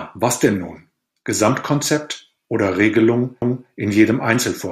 was denn nun Gesamtkonzept oder Regelung in jedem Einzelvorschlag?